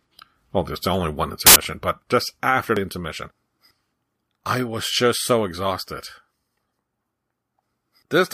Well, there's only one intermission, but just after the intermission, I was just so exhausted. This